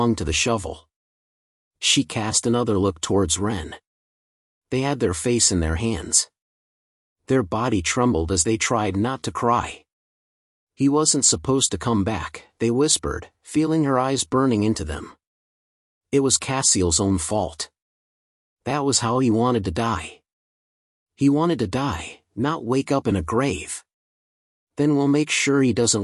to the shovel. She cast another look towards Wren. They had their face in their hands. Their body trembled as they tried not to cry. He wasn't supposed to come back, they whispered, feeling her eyes burning into them. It was Cassiel's own fault. That was how he wanted to die. He wanted to die, not wake up in a grave. Then we'll make sure he doesn't